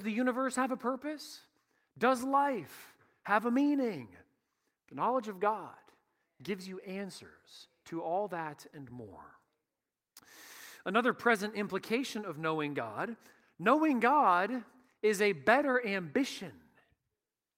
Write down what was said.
the universe have a purpose? Does life have a meaning? The knowledge of God gives you answers to all that and more. Another present implication of knowing God knowing God is a better ambition